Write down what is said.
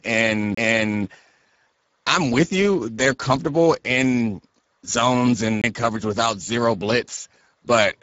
And I'm with you. They're comfortable in zones and, man coverage without zero blitz. But,